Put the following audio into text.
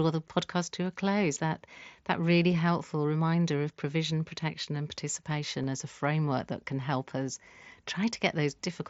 the podcast to a close. That that really helpful reminder of provision, protection, and participation as a framework that can help us try to get those difficult